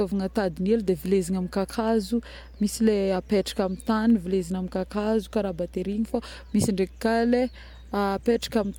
atovagna tady hely de vilezigny amina kakazo misy le apetraka amin- tany vilezigny aminy kakazo karaha batery Igny fô misy ndraiky ka le apetraka amin-